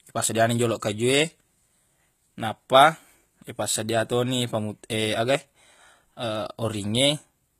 iafassedia ni joloq kaju e nappa ifassedia toni famut- aga e oringnge